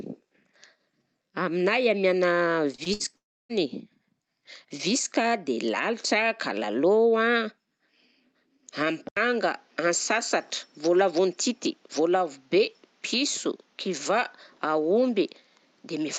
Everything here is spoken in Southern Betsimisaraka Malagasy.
aminay amiana visika zany, visika de lalitra, kalalao a, ampanga, ansasatra, voalavo antity, voalavo be, piso, kivà, aomby, dia miafara aminà